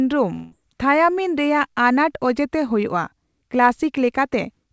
syndrome thiamine ᱨᱮᱭᱟᱜ ᱟᱱᱟᱴ ᱚᱡᱮᱛᱮ ᱦᱳᱭᱳᱜᱼᱟ, ᱠᱮᱞᱟᱥᱤᱠ ᱞᱮᱠᱟᱛᱮ